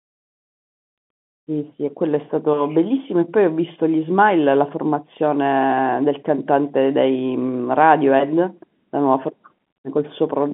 Sì, sì, e quello è stato bellissimo. E poi ho visto gli Smile, la formazione del cantante dei mm, Radiohead, la nuova formazione col suo